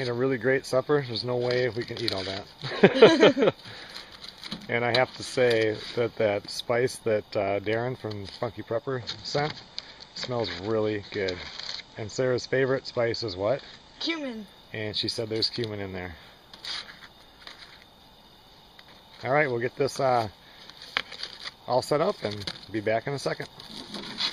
a really great supper. There's no way we can eat all that. and I have to say that that spice that uh, Darren from Funky Prepper sent smells really good. And Sara's favorite spice is what? Cumin and she said there's cumin in there. All right, we'll get this uh, all set up and be back in a second.